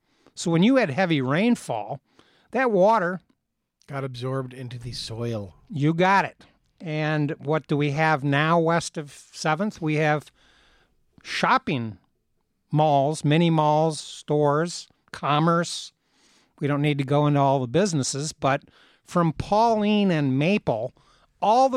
So when you had heavy rainfall, that water got absorbed into the soil. You got it. And what do we have now west of 7th? We have shopping malls, mini malls, stores, commerce. We don't need to go into all the businesses, but from Pauline and Maple all the